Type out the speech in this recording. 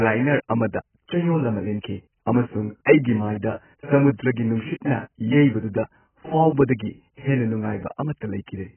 Liner ꯑꯃꯗ ꯆꯌꯣꯜ ꯑꯃ ꯂꯦꯟꯈꯤ, ꯑꯃꯁꯨꯡ ꯑꯩꯒꯤ ꯃꯥꯏꯗ ꯁꯃꯨꯗ꯭ꯔꯒꯤ ꯅꯨꯡꯁꯤꯠꯅ ꯌꯩꯕꯗꯨꯗ ꯐꯥꯎꯕꯗꯒꯤ ꯍꯦꯟꯅ ꯅꯨꯡꯉꯥꯏꯕ ꯑꯃꯠꯇ ꯂꯩꯈꯤꯗꯦ꯫